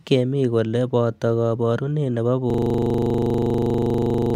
kipkemi kole boto kaborunet nebo atebto